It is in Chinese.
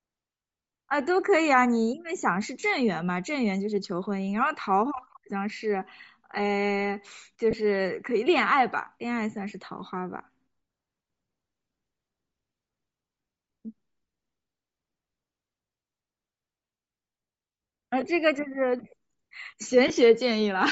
啊都可以啊，你因为想是正缘嘛，正缘就是求婚姻，然后桃花好像是，哎，就是可以恋爱吧，恋爱算是桃花吧。啊，这个就是玄学建议了。